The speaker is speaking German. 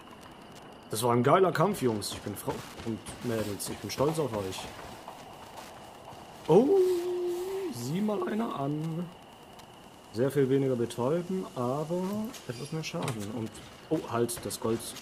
Das war ein geiler Kampf, Jungs. Ich bin froh. und Mädels. Ich bin stolz auf euch. Oh! Sieh mal einer an. Sehr viel weniger betäuben, aber etwas mehr Schaden. Und oh, halt, das Gold